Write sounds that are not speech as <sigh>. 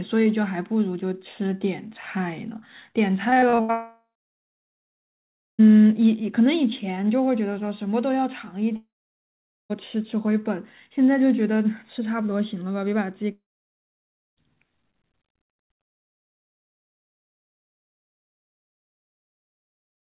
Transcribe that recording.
所以就还不如就吃点菜呢。点菜的话，嗯，以以可能以前就会觉得说什么都要尝一吃吃回本，现在就觉得 <laughs> 吃差不多行了吧，别把自己